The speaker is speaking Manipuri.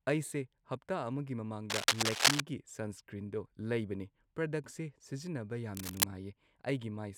ꯑꯩꯁꯦ ꯍꯞꯇꯥ ꯑꯃꯒꯤ ꯃꯃꯥꯡꯗ ꯂꯦꯛꯃꯤꯒꯤ ꯁꯟꯁ꯭ꯀ꯭ꯔꯤꯟꯗꯣ ꯂꯩꯕꯅꯦ ꯄ꯭ꯔꯗꯛꯁꯦ ꯁꯤꯖꯤꯟꯅꯕ ꯌꯥꯝꯅ ꯅꯨꯡꯉꯥꯏꯌꯦ ꯑꯩꯒꯤ ꯃꯥꯏꯁꯦ